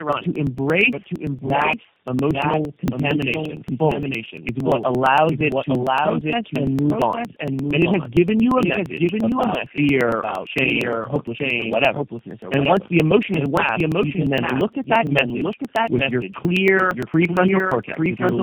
ironic, but to embrace that emotional contamination fully is what allows it to process and move on. And it has given you a message about fear or shame or hopelessness or whatever. And once the emotion has passed, you can then look at that message with your clear prefrontal cortex, with your